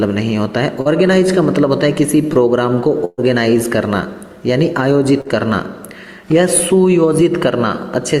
नहीं होता है ऑर्गेनाइज का मतलब होता है किसी प्रोग्राम को ऑर्गेनाइज करना यानी आयोजित करना या सुयोजित करना अच्छे